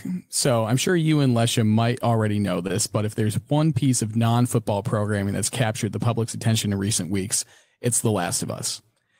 So I'm sure you and Lecia might already know this, but if there's one piece of non football programming that's captured the public's attention in recent weeks, it's The Last of Us.